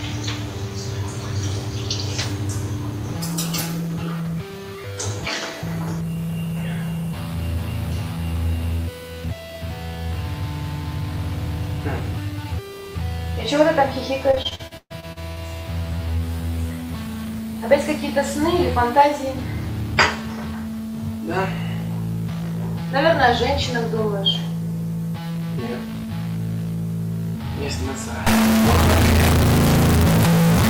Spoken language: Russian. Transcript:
Чего ты там хихикаешь? Опять какие-то сны или фантазии? Да. Наверное, о женщинах думаешь. Нет. Мне снятся плохие. Все